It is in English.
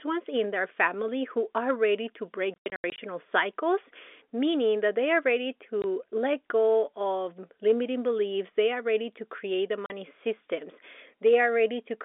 ones in their family who are ready to break generational cycles, meaning that they are ready to let go of limiting beliefs. They are ready to create the money systems. They are ready to